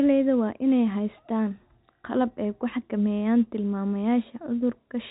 Beeralayda waa inay haystaan ??qalab ay ku xakameeyaan tilmaamayaasha cudurka